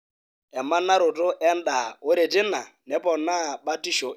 emanaroto endaa, ore tinaa nepoona batisho